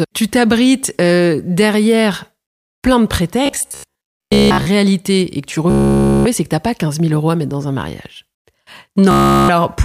Tu t'abrites euh, derrière plein de prétextes, mais la réalité, et que tu refuses c'est que tu n'as pas 15 000 euros à mettre dans un mariage. Non. Alors, pour